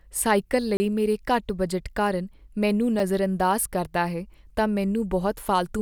cycle ਲਈ ਮੇਰੇ ਘੱਟ ਬਜਟ ਕਾਰਨ ਮੈਨੂੰ ਨਜ਼ਰਅੰਦਾਜ਼ ਕਰਦਾ ਹੈ ਤਾਂ ਮੈਨੂੰ ਬਹੁਤ ਫਾਲਤੂ